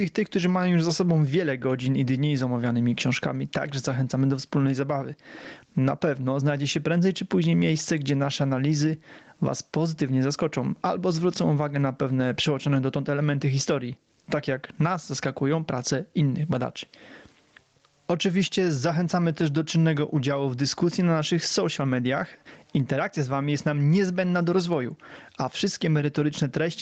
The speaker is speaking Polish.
tych, którzy mają już za sobą wiele godzin i dni z omawianymi książkami, także zachęcamy do wspólnej zabawy – na pewno znajdzie się prędzej czy później miejsce, gdzie nasze analizy Was pozytywnie zaskoczą albo zwrócą uwagę na pewne przeoczone dotąd elementy historii, tak jak nas zaskakują prace innych badaczy. Oczywiście zachęcamy też do czynnego udziału w dyskusji na naszych social mediach. Interakcja z Wami jest nam niezbędna do rozwoju, a wszystkie merytoryczne treści